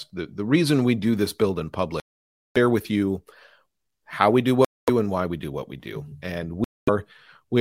the, the reason we do this build in public share with you how we do what do and why we do what we do. Mm-hmm. And we are we